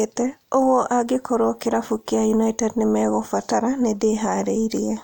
"Oguo, angĩkorwo kĩrabu kĩa United nĩmegũbatara, nĩndĩharĩirie"